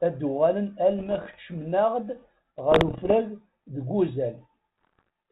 ad uɣalen alma keččmen-aɣ-d ɣer ufrag deg uzal.